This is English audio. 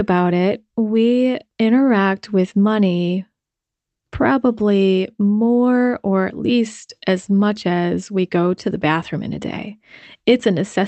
about it, we interact with money probably more or at least as much as we go to the bathroom in a day. It's a